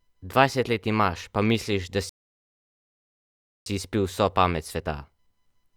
Dvajset let imaš, pa misliš, da si izpil vso pamet sveta !